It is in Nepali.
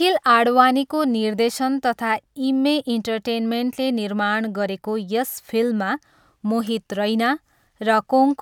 आडवाणीको निर्देशन तथा इम्मे इन्टरटेनमेन्टले निर्माण गरेको यस फिल्ममा मोहित रैना र कोन्कोना